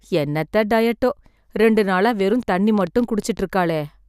என்னத்த டயட்டோ... ரெண்டு நாளா வெறும் தண்ணி மட்டும் குடிச்சுட்டு இருக்காளே...